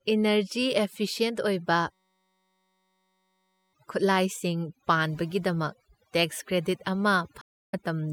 energy efficient ꯑꯣꯏꯕ ꯈꯨꯠꯂꯥꯏꯁꯤꯡ ꯄꯥꯟꯕꯒꯤꯗꯃꯛ ꯇꯦꯛꯁ ꯀ꯭ꯔꯦꯗꯤꯠ ꯑꯃ ꯃꯇꯝꯗ